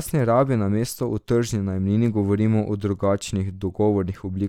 rabi namesto o tržni najemnini govorimo o drugačnih dogovornih oblikah